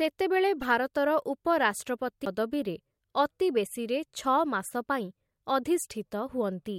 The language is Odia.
ସେତେବେଳେ ଭାରତର ଉପରାଷ୍ଟ୍ରପତି ପଦବୀରେ ଅତିବେଶୀରେ ଛଅମାସ ପାଇଁ ଅଧିଷ୍ଠିତ ହୁଅନ୍ତି ।